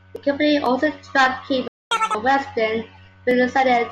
The company also dropped cable for the Western and Brazilian